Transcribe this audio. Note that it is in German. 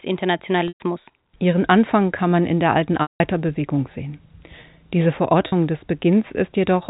Internationalismus? Ihren Anfang kann man in der alten Arbeiterbewegung sehen. Diese Verortung des Beginns ist jedoch